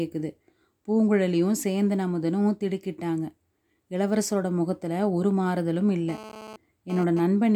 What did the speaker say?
கேட்குது பூங்குழலியும் சேர்ந்து அமுதனும் திடுக்கிட்டாங்க இளவரசரோட முகத்தில் ஒரு மாறுதலும் இல்லை என்னோட நண்பன்